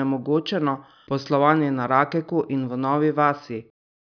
onemogočeno poslovanje na Rakeku in v Novi vasi.